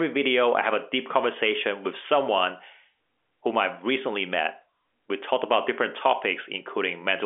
video, I have a deep conversation with someone whom I've recently met. We talked about different topics, including mental